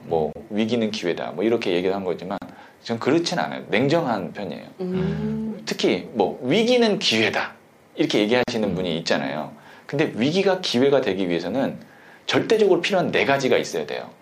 뭐 음. 위기는 기회다. 뭐 이렇게 얘기를 한 거지만 전 그렇진 않아요. 냉정한 편이에요. 음. 음. 특히 뭐 위기는 기회다. 이렇게 얘기하시는 음. 분이 있잖아요. 근데 위기가 기회가 되기 위해서는 절대적으로 필요한 네 가지가 있어야 돼요.